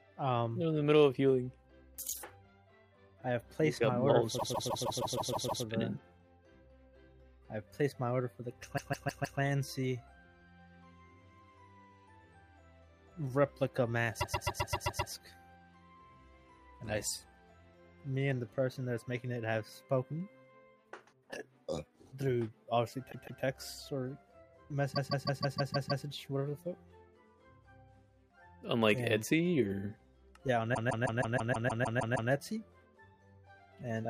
Um are in the middle of healing. I have placed my order for the, I have placed my order for the Clancy replica mask. And nice. I, me and the person that's making it have spoken uh. through obviously text or message, whatever the fuck. On like and, Etsy or? Yeah, on Etsy. And I